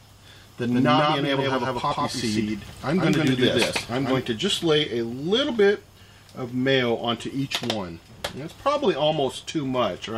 the not being able to have a poppy seed, I'm going to do this. I'm going to just lay a little bit of mayo onto each one. And that's probably almost too much,